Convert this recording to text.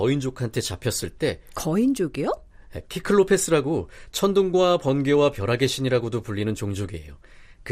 거인족한테 잡혔을 때 거인족이요? 키클로페스라고 천둥과 번개와 벼락의 신이라고도 불리는 종족이에요. 그